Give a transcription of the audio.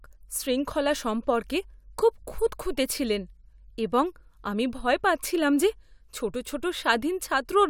শৃঙ্খলা সম্পর্কে খুব খুঁতখুঁতে ছিলেন এবং আমি ভয় পাচ্ছিলাম যে ছোটো ছোটো স্বাধীন ছাত্ররা